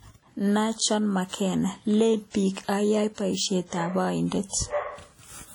Najma Makena: Leen biik ayae boisyetab aindet